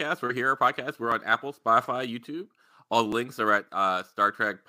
we're here. our podcast, we're on Apple, Spotify, YouTube. All the links are at uh,